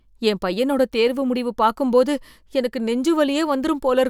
என் பையனோட தேர்வு முடிவு பார்க்கும்போது எனக்கு நெஞ்சுவலியே வந்துரும் போல